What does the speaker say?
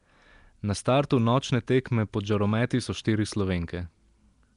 Na startu nočne tekme pod žarometi so štiri Slovenke.